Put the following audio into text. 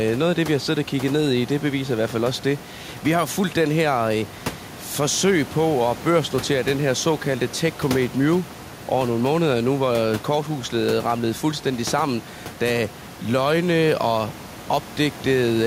noget af det, vi har siddet og kigget ned i, det beviser i hvert fald også det. Vi har jo fulgt den her forsøg på at børsnotere den her såkaldte Tech Comet Mew, over nogle måneder nu, hvor korthuset ramlede fuldstændig sammen, da løgne og opdigtede